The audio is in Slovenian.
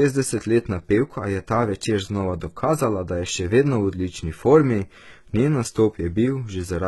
Šestinšestdesetletna pevka je ta večer znova dokazala, da je še vedno v odlični formi, njen nastop je bil, že zaradi